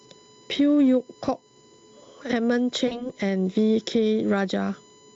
Phey Yew Kok Edmund Cheng and V K Rajah